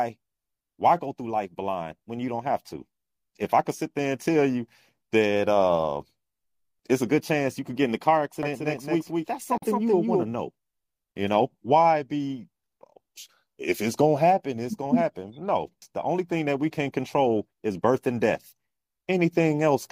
why go through life blind when you don't have to? If I could sit there and tell you that uh it's a good chance you could get in a car accident next week, that's something you would want to know. You know, why be if it's gonna happen, it's gonna happen. No, the only thing that we can control is birth and death. Anything else